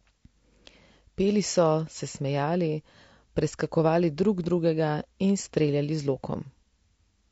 Peli so, se smejali, preskakovali drug drugega in streljali z lokom.